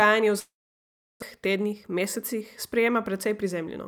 dogajanje v tednih, mesecih sprejema precej prizemljeno.